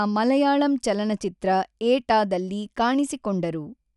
ಮಲಯಾಳಂ ಚಲನಚಿತ್ರ ʼಏಟಾʼದಲ್ಲಿ ಕಾಣಿಸಿಕೊಂಡರು,